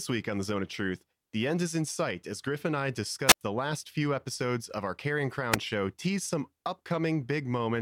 This week on The Zone of Truth, the end is in sight as Griff and I discuss the last few episodes of our Carrion Crown show, tease some upcoming big moments,